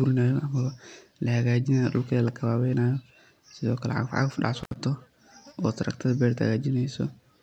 laburburnayo ama lahagajinayo dhulkeda lakawaweynayo sidho kale qagafqagaf dhex socoto oo taraktadha berta ey hagajineyso